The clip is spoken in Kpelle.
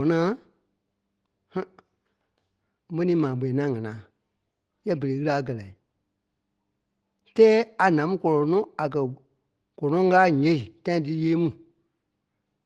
naa m̀ve-ní maa kpɛɛ ní a ŋànaa nyɛɛ berei ɣîla a kɛ la. Tɛ́ɛ a nâmu kɔ́lɔŋ nɔ̀ a kɛ̀ gɔnɔŋ káa nyee tãi dí yeei mu.